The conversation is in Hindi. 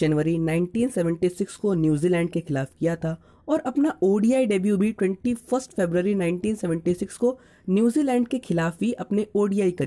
जनवरी 1976 को न्यूजीलैंड के खिलाफ किया था और अपना ओडीआई डेब्यू भी 21 फरवरी 1976 को न्यूजीलैंड के खिलाफ ही अपने ओडीआई